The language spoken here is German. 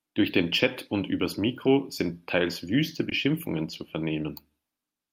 Durch den Chat und übers Mikro sind teils wüste Beschimpfungen zu vernehmen.